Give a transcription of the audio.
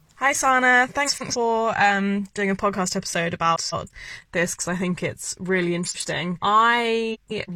Hi, Sanne. Thanks for um, doing a podcast episode about this because I think it's really interesting. I